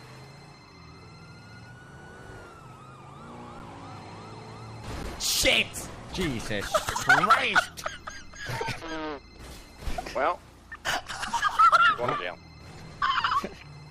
Shit! Jesus Christ! well, one down.